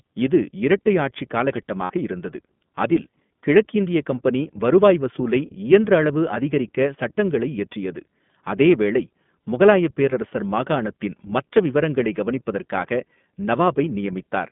இது இரட்டை ஆட்சி காலகட்டமாக இருந்தது, அதில் கிழக்கிந்திய கம்பெனி வருவாய் வசூலை இயன்றளவு அதிகரிக்க சட்டங்களை இயற்றியது, அதேவேளை முகலாயப் பேரரசர் மாகாணத்தின் மற்ற விவகாரங்களைக் கவனிப்பதற்காக நவாபை நியமித்தார்.